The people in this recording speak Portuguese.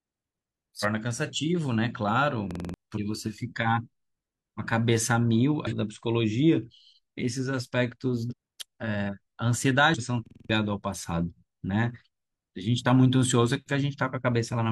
Se torna cansativo, né? Claro, você ficar com a cabeça a mil. da psicologia, esses aspectos é, a ansiedade depressão está ligada ao passado, né? Se a gente está muito ansioso é porque a gente está com a cabeça lá na